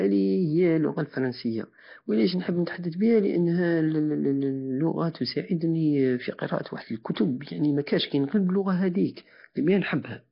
الحالي هي اللغة الفرنسية وعلاش نحب نتحدت بيها لانها ل- اللغة تساعدني في قراءة واحد الكتب يعني مكاش كاين غير باللغة هاديك